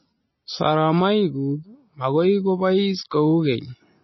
Sorormoikkuk makoi pais kou keny